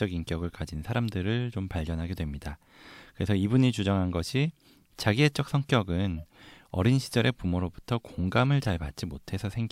인격을 가진 사람들을 좀 발견하게 됩니다. 그래서 이분이 주장한 것이 자기애적 성격은 어린 시절의 부모로부터 공감을 잘 받지 못해서